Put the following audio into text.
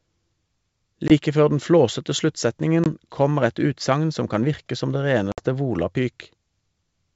Like før den flåsete sluttsetningen, kommer et utsagn som kan virke som det reneste volapyk.